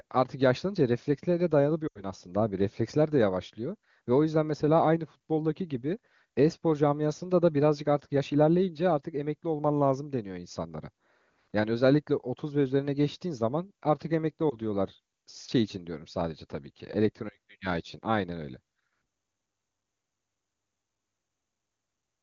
artık yaşlanınca reflekslere dayalı bir aslında abi refleksler de yavaşlıyor ve o yüzden mesela aynı futboldaki gibi e-spor camiasında da birazcık artık yaş ilerleyince artık emekli olman lazım deniyor insanlara. Yani özellikle 30 ve üzerine geçtiğin zaman artık emekli ol diyorlar. Şey için diyorum sadece tabii ki. Elektronik dünya için. Aynen öyle.